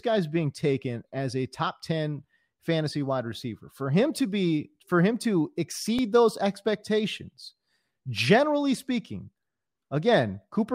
guy's being taken as a top 10 fantasy wide receiver. For him to be, for him to exceed those expectations, generally speaking, again, Cooper